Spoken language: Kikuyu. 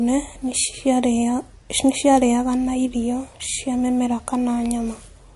nĩ ciarĩaga na irio cia mĩmera kana nyama.